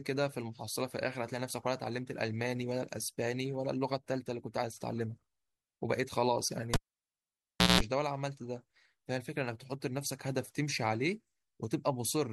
كده في المحصله في الاخر هتلاقي نفسك ولا اتعلمت الالماني ولا الاسباني ولا اللغه الثالثه اللي كنت عايز تتعلمها وبقيت خلاص يعني ده ولا عملت ده فهي الفكره انك تحط لنفسك هدف تمشي عليه وتبقى مصر